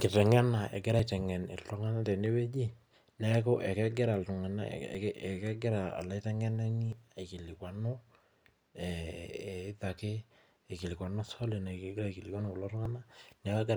Enkiteng'ena egirai aiteng'en iltung'ana tenewuaji neeku kegira iltung'ana ekigira olaiteng'enani aikilikuanu swali kulo tung'ana neeku kegira